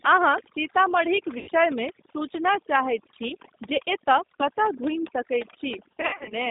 अहाँ सीतामढ़ीक विषयमे सूचना चाहैत छी जे एतय कतय घुमि सकैत छी, सैह नहि